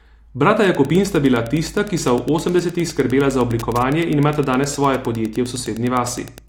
Brata Jakopin sta bila tista, ki sta v osemdesetih skrbela za oblikovanje in imata danes svoje podjetje v sosednji vasi.